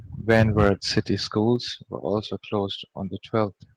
Van Wert city schools were also closed on the twelfth